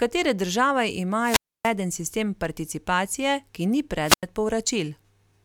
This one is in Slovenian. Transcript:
Nekatere države imajo uveden sistem participacije, ki ni predmet povračil.